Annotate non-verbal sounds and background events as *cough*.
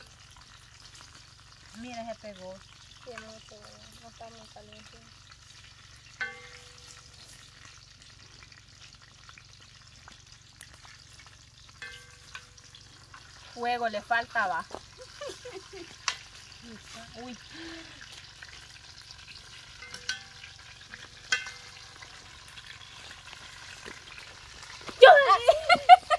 Mira, se pegó. Sí, no, está no está muy caliente. Fuego le falta faltaba. *laughs* Uy. *laughs*